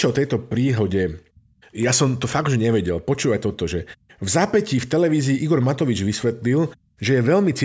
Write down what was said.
o tejto príhode. Ja som to fakt, že nevedel. Počúvaj toto, že v zápätí v televízii Igor Matovič vysvetlil, že je veľmi